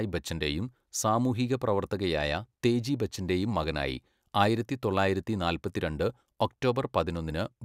റായ് ബച്ചൻ്റെയും സാമൂഹികപ്രവർത്തകയായ തേജി ബച്ചൻ്റെയും മകനായി ആയിരത്തി തൊള്ളായിരത്തി നാല്പത്തിരണ്ട് ഒക്ടോബർ പതിനൊന്നിന്